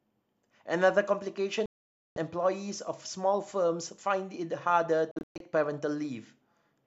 another complication employees of small firms find it harder to take parental leave